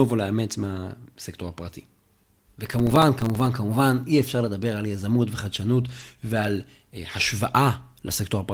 או לאמץ מהסקטור הפרטי. וכמובן, כמובן, כמובן, אי אפשר לדבר על יזמות וחדשנות ועל אה, השוואה לסקטור